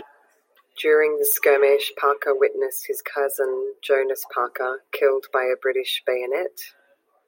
During the skirmish Parker witnessed his cousin Jonas Parker killed by a British bayonet.